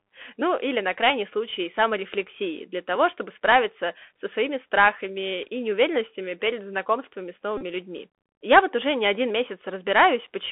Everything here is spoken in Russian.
Ну или на крайний случай саморефлексии, для того, чтобы справиться со своими страхами и неуверенностями перед знакомствами с новыми людьми. Я вот уже не один месяц разбираюсь,